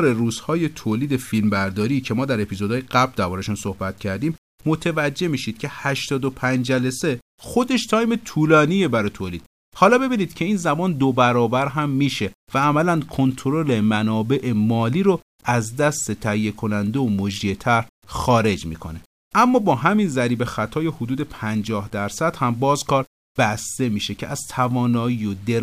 روزهای تولید فیلم برداری که ما در اپیزودهای قبل دوارشون صحبت کردیم متوجه میشید که 85 جلسه خودش تایم طولانیه برای تولید حالا ببینید که این زمان دو برابر هم میشه و عملا کنترل منابع مالی رو از دست تهیه کننده و مجریه خارج میکنه اما با همین ذریب خطای حدود 50 درصد هم باز کار بسته میشه که از توانایی و